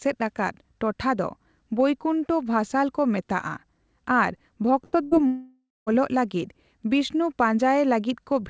ᱮᱥᱮᱫ ᱟᱠᱟᱫ ᱴᱚᱴᱷᱟ ᱫᱚ ᱵᱚᱹᱭᱠᱩᱱᱴᱷᱚ ᱵᱷᱟᱥᱟᱞ ᱠᱚ ᱢᱮᱛᱟᱜᱼᱟ ᱟᱨ ᱵᱷᱚᱠᱛᱚ ᱫᱚ ᱵᱚᱞᱚᱜ ᱞᱟᱹᱜᱤᱫ, ᱵᱤᱥᱱᱩ ᱯᱟᱸᱡᱟᱭᱮ ᱞᱟᱹᱜᱤᱫ ᱠᱚ